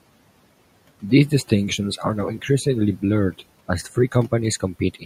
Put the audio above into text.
These distinctions are now increasingly blurred as the three companies compete in